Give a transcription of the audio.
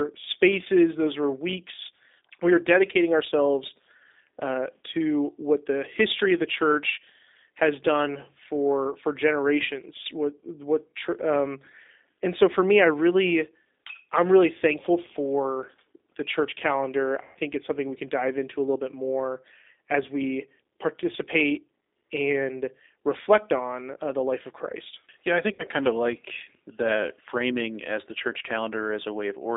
spaces, those were weeks. We were dedicating ourselves uh, to what the history of the church has done for for generations. What what um, and so for me, I really I'm really thankful for the church calendar. think it's something we can dive into a little bit more as we participate and reflect on uh, the life of Christ. Yeah, I think kind of like that framing as the church calendar as a way of